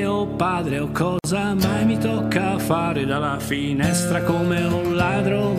padre o cosa mai mi tocca fare dalla finestra come un ladro